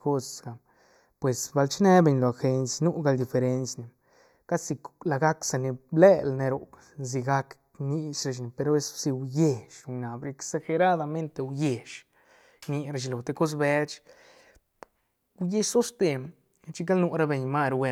cosga pues bal chine beñ ne lo agenci nu gal diferenc ne casi la gac sa ni ble la ne roc si gac rnis rashi ne pe ru eso si uiesh ru rniab ra shi exageradamente uiesh rni ra shi lo la te cos bech uiesh soste chica nu ra beñ mas ru buen